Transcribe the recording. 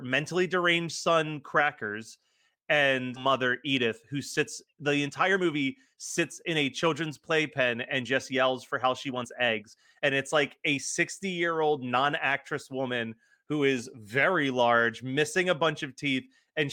mentally deranged son Crackers, and mother Edith, who sits the entire movie sits in a children's playpen and just yells for how she wants eggs. And it's like a 60 year old non actress woman who is very large, missing a bunch of teeth, and